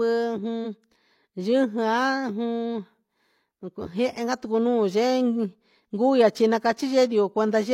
yijian yehe jati cun nuun yee gua chi na cachi yee ndio cuenda